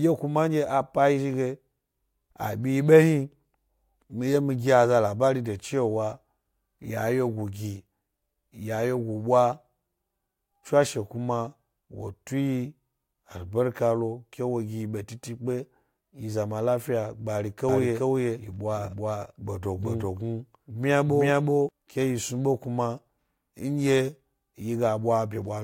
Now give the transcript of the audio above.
yidye kuma ndye a pa yi zhi ge a byidye kuma nɗye mi gi aza labari da cewa ya wye gu gi ya wyegu ɓwatswashe kuma wo tu yi albarka lo ke wgi yi ɓe titipke, zama lafiya, gbari kawye yi ɓwa gbedognnu bmya e ke yi snu ɓe kuma nɗye yi gaɓwa byeɓwalo